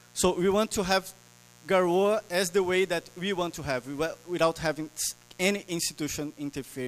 So we want to have Garoa as the way that we want to have without having any institution interfering.